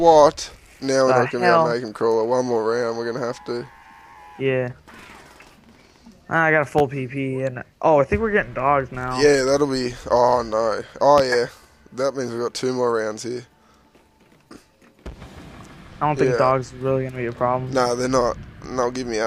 what? Now we're the not going to make him crawler. One more round, we're going to have to. Yeah. Ah, I got a full PP, and oh, I think we're getting dogs now. Yeah, that'll be. Oh no. Oh yeah, that means we've got two more rounds here. I don't think yeah. dogs are really gonna be a problem. No, they're not and will give me